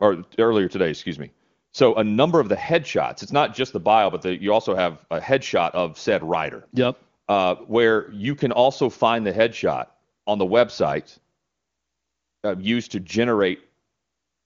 or earlier today, excuse me. So a number of the headshots. It's not just the bio, but the, you also have a headshot of said rider. Yep. Uh, where you can also find the headshot on the website uh, used to generate